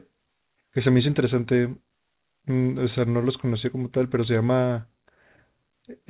que se me hizo interesante. mm, O sea, no los conocía como tal, pero se llama...